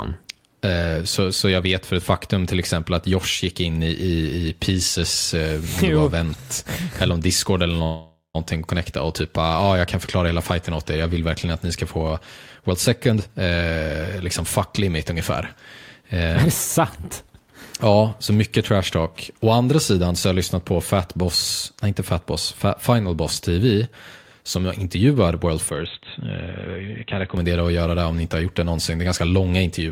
Eh, så, så jag vet för ett faktum till exempel att Josh gick in i, i, i Pieces eh, event, eller om Discord eller någonting, connecta och typ ah, jag kan förklara hela fighten åt er, jag vill verkligen att ni ska få World Second, eh, liksom fuck limit ungefär. Eh, är det sant? Ja, så mycket trash talk. Å andra sidan så har jag lyssnat på Fatboss, nej inte Fatboss, Fa Final Boss TV som intervjuar World First. Jag eh, kan rekommendera att göra det om ni inte har gjort det någonsin. Det är ganska långa intervjuer,